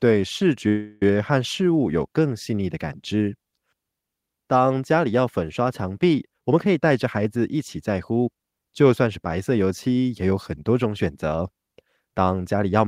对视觉和事物有更细腻的感知。当家里要粉刷墙壁，我们可以带着孩子一起在乎；就算是白色油漆，也有很多种选择。当家里要